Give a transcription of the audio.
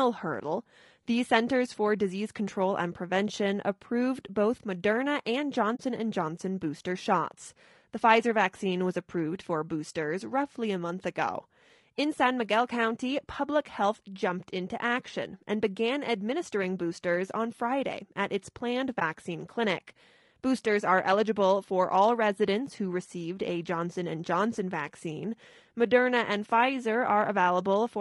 hurdle, the Centers for Disease Control and Prevention approved both Moderna and Johnson & Johnson booster shots. The Pfizer vaccine was approved for boosters roughly a month ago. In San Miguel County, public health jumped into action and began administering boosters on Friday at its planned vaccine clinic. Boosters are eligible for all residents who received a Johnson & Johnson vaccine. Moderna and Pfizer are available for